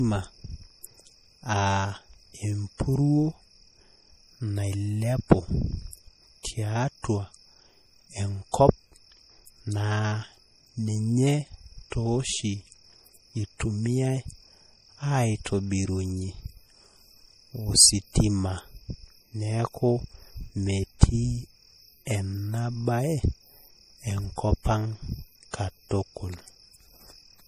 aa empuruo nailepu tiatua enkop naa ninye tooshi aa ninye oshi itumiay aitobirunyie ositima niaku metii ena bae enkop ang.